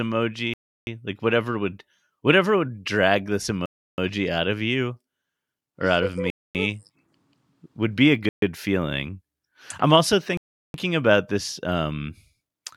emoji, like whatever would whatever would drag this emoji out of you or out of me would be a good feeling. I'm also thinking about this um